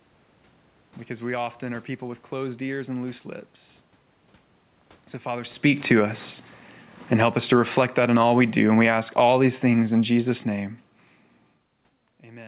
because we often are people with closed ears and loose lips. So, Father, speak to us and help us to reflect that in all we do. And we ask all these things in Jesus' name. Amen.